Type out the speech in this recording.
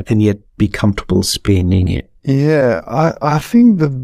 and yet be comfortable spending it. Yeah, I, I think the